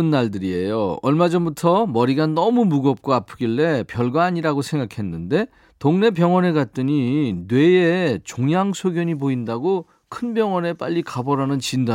날들이에요. 얼마 전부터 머리가 너무 무겁고 아프길래 별거 아니라고 생각했는데 동네 병원에 갔더니 뇌에 종양소견이 보인다고 큰 병원에 빨리 가보라는 진단을